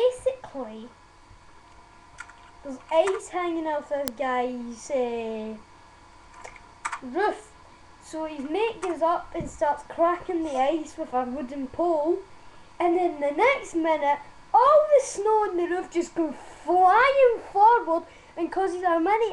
basically there's ice hanging off this guy's uh, roof. So his mate goes up and starts cracking the ice with a wooden pole. And then the next minute, all the snow on the roof just goes flying forward and causes a mini